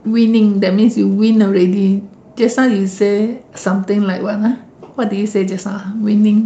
winning that means you win already just now you say something like what ah what did you say just now ah winning